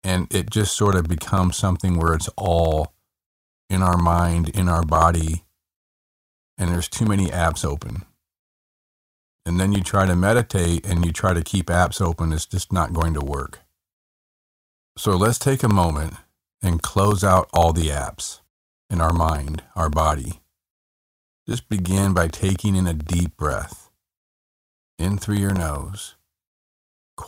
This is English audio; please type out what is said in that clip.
And it just sort of becomes something where it's all in our mind, in our body, and there's too many apps open. And then you try to meditate and you try to keep apps open, it's just not going to work. So let's take a moment and close out all the apps in our mind, our body. Just begin by taking in a deep breath in through your nose,